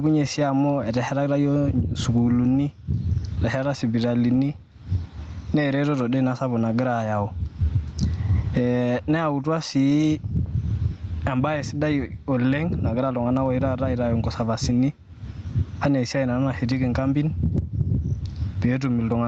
Nilepunye sii amu eteshetakitia iyiok isukuuluni, etesheta sipitalini nee eretoto dii ina sapuk naagira ayau. Ee neutua sii embaye sidai oleng' nagira iltung'anak oshi taata aitaa inconservancini enaa esiai naa nashetieki nkampin peetum